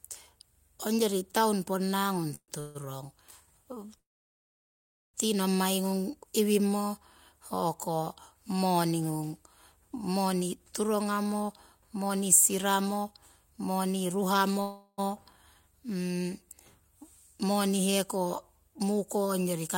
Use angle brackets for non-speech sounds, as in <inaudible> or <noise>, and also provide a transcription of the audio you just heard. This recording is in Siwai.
ongyori taunu ponnangung turong, tii nommai ngung iwimo o'ko moni ngung, moni turongamo, moni siramo, moni ruhamo, <hesitation> moni heko muko ongyori